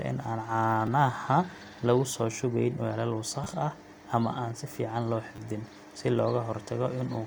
in aan caanaha lagu soo shubayn weelal wasakh ah ama aan si fiican loo xafidin, si looga hortago in uu